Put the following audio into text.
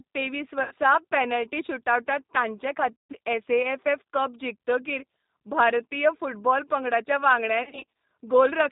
तेवीस वर्सा पॅनल्टी शूटआवटांत तांचेखातीर S. A. F. F. Cup जिखतकीर भारतीय फुटबॉल पंगडाच्या वांगड्यांनी